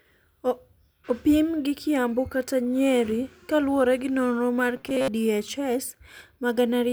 opim gi Kiambu kata Nyeri kaluwore gi nonro mar KDHS ma gana